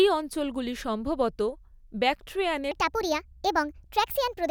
এই অঞ্চলগুলি সম্ভবত ব্যাক্ট্রিয়ানের টাপুরিয়া এবং ট্র্যাক্সিয়ান